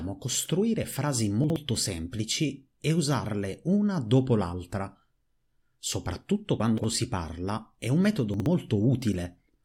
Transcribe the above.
costruire frasi molto semplici e usarle una dopo l'altra. Soprattutto quando si parla è un metodo molto utile.